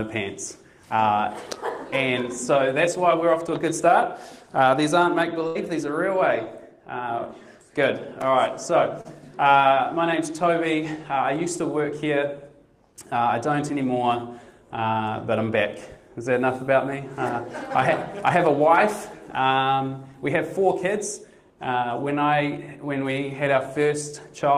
pants. Uh, and so that's why we're off to a good start. Uh, these aren't make believe, these are real way. Eh? Uh, good. All right. So my name's Toby. I used to work here uh, I don't anymore, uh, but I'm back. Is that enough about me? Uh, I, ha I, have a wife. Um, we have four kids. Uh, when, I, when we had our first